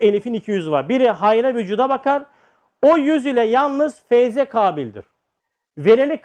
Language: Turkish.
elifin iki yüzü var. Biri hayra vücuda bakar. O yüz ile yalnız feyze kabildir. Vereni